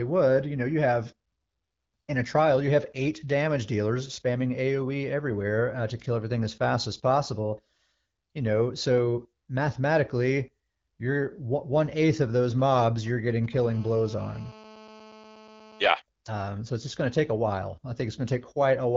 would, you know, you have in a trial, you have eight damage dealers spamming AoE everywhere uh, to kill everything as fast as possible. You know, so mathematically, you're one eighth of those mobs you're getting killing blows on. Yeah. Um, so it's just going to take a while. I think it's going to take quite a